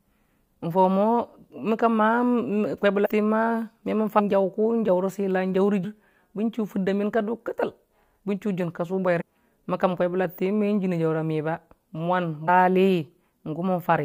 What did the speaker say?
məkam ma memən fare jau kʊ jau rə sila njau rəjɨr bən chʊ turda miyən ka dʊ kətəl bən chʊ jun ka sʊ bwaire mə kam kwai bə latətiyəm meen jəni jauri a mi a mwan butali gu mə fari.